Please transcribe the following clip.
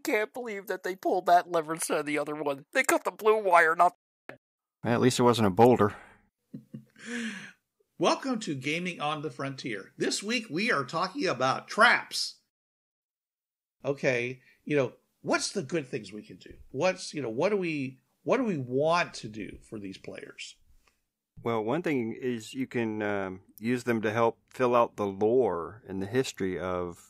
can't believe that they pulled that lever instead of the other one. They cut the blue wire, not Well, at least it wasn't a boulder. Welcome to Gaming on the Frontier. This week we are talking about traps okay, you know, what's the good things we can do? What's, you know, what do we what do we want to do for these players? Well, one thing is you can um, use them to help fill out the lore and the history of